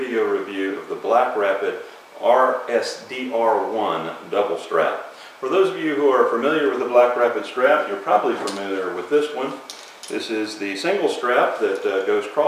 video review of the BlackRapid RSDR1 double strap. For those of you who are familiar with the BlackRapid strap, you're probably familiar with this one. This is the single strap that uh, goes